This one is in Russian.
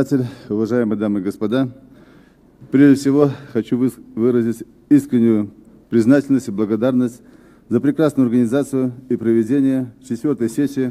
уважаемые дамы и господа, прежде всего хочу выразить искреннюю признательность и благодарность за прекрасную организацию и проведение четвертой сессии